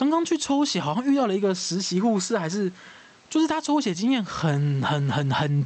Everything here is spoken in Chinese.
刚刚去抽血，好像遇到了一个实习护士，还是就是他抽血经验很很很很